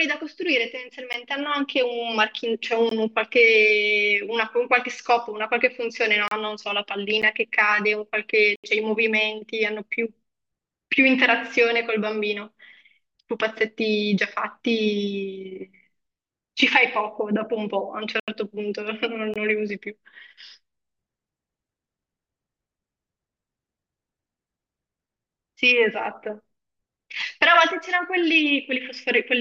da costruire tendenzialmente hanno anche un, marchi- cioè un- un qualche, una- un qualche scopo, una qualche funzione, no? Non so, la pallina che cade, un qualche- cioè, i movimenti hanno più, più interazione col bambino. Pupazzetti già fatti ci fai poco dopo un po', a un certo punto non, non li usi più. Sì, esatto. Però a volte c'erano quelli, quelli fosfore- quelli